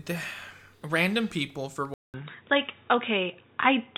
they're random people for one. Like okay, I